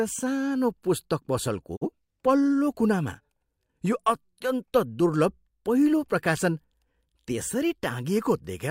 सानो पुस्तक पसलको पल्लो कुनामा यो अत्यन्त दुर्लभ पहिलो प्रकाशन त्यसरी टाँगिएको देखेर